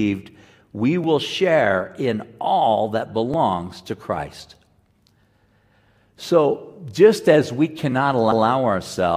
we will share in all that belongs to Christ. So, just as we cannot allow ourselves